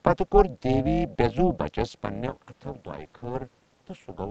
پتہٕ کوٚر دیوی بےٚ زُو بَچس پنٛنیٚو اَتھو دُعاے خٲر، تہٕ سُہ گوٚو زِنٛدٕ